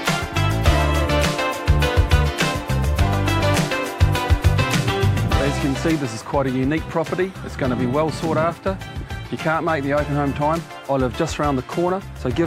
can see, this is quite a unique property. It's going to be well sought after. If you can't make the open home time, I live just around the corner, so give